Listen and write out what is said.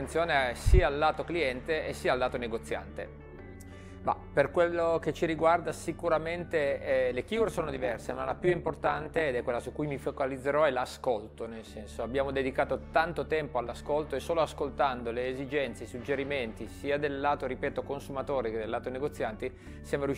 attenzione sia al lato cliente sia al lato negoziante. Ma per quello che ci riguarda sicuramente eh, le keyword sono diverse, ma la più importante ed è quella su cui mi focalizzerò è l'ascolto, nel senso abbiamo dedicato tanto tempo all'ascolto e solo ascoltando le esigenze, i suggerimenti sia del lato, ripeto, consumatori che del lato negozianti siamo